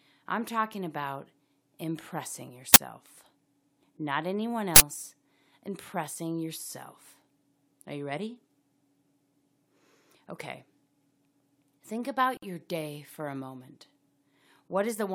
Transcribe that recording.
I'm talking about impressing yourself, not anyone else, impressing yourself. Are you ready? Okay. Think about your day for a moment. What is the